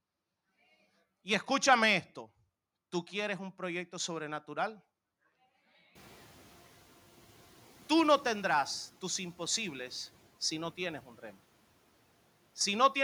Y escúchame esto. ¿Tú quieres un proyecto sobrenatural? Tú no tendrás tus imposibles si no tienes un rema. Si no